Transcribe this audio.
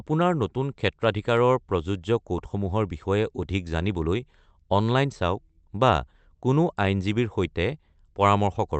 আপোনাৰ নতুন ক্ষেত্ৰাধিকাৰৰ প্ৰযোজ্য কোডসমূহৰ বিষয়ে অধিক জানিবলৈ অনলাইন চাওক বা কোনো আইনজীৱীৰ সৈতে পৰামৰ্শ